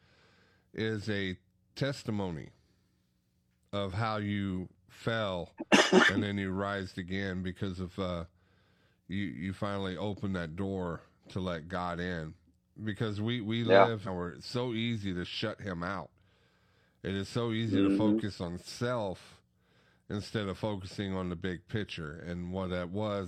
is a testimony of how you fell and then you rised again because of uh you you finally open that door to let God in because we we yeah. live now where it's so easy to shut him out. It is so easy mm-hmm. to focus on self instead of focusing on the big picture. And what that was